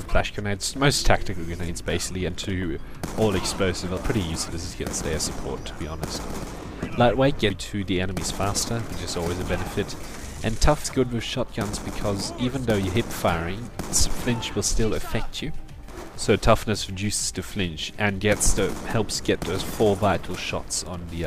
flash grenades, most tactical grenades basically, and to all explosive, although pretty useless against air support to be honest. Lightweight gets to the enemies faster, which is always a benefit, and toughness is good with shotguns because even though you are hip firing, flinch will still affect you. So toughness reduces the flinch and gets the helps get those four vital shots on the